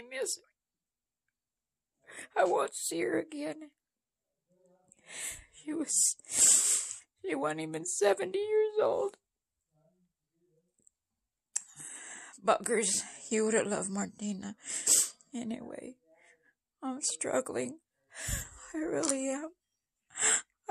miss her. I won't see her again. She was, she wasn't even 70 years old. buggers, you would have loved Martina. Anyway, I'm struggling. I really am.